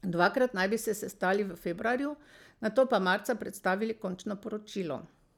Dvakrat naj bi se sestali v februarju, nato pa marca predstavili končno poročilo.